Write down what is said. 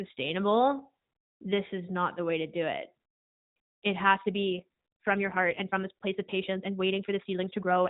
sustainable, this is not the way to do it. It has to be from your heart and from this place of patience and waiting for the seedlings to grow